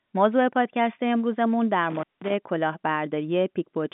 موضوع پادکست امروزمون در کلاهبرداری پیک